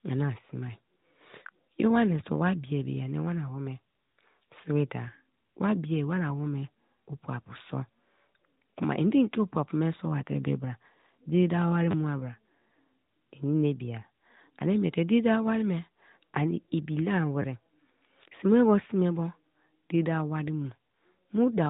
anii sme, wani so wa bii bo ye ani wana awome sibi da, wa bii wana wome opuapu so kuma ende ke opuapu me so bu te be bra diri dawo wari mua bara? En-en bia, ani miete diri dawo wari me ani ibi lam warari, smebo smebo, diri dawa wari mu, mu dawa, mu dawa.